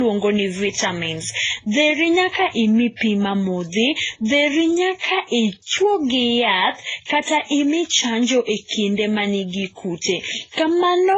mawaluongoni vitamins. Dheri nyaka imi pii mamodhi, dheri nyaka ichuogi yath, kata imi chanjo e kinde manigi kute. Kamano